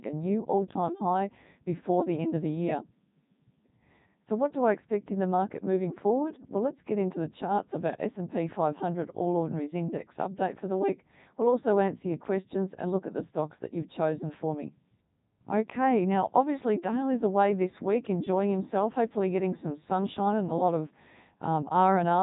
a new all-time high before the end of the year. So what do I expect in the market moving forward? Well, let's get into the charts of our S&P 500 All Ordinaries Index update for the week. We'll also answer your questions and look at the stocks that you've chosen for me. Okay, now obviously Dale is away this week enjoying himself, hopefully getting some sunshine and a lot of um, R&R